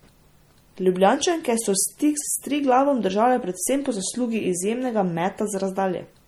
Ljubljančanke so stik s Triglavom držale predvsem po zaslugi izjemnega meta z razdalje.